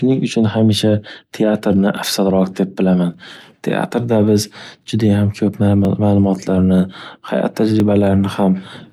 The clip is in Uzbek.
shuning uchun hamisha teatrni afsalroq deb bilaman. Teatrda biz judayam ko'p maʼlumotlarni, hayot tajribalarini ham